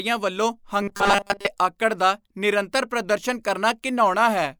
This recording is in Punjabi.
ਵੱਲੋਂ ਹੰਕਾਰ ਅਤੇ ਆਕੜ ਦਾ ਨਿਰੰਤਰ ਪ੍ਰਦਰਸ਼ਨ ਕਰਨਾ ਘਿਣਾਉਣਾ ਹੈ।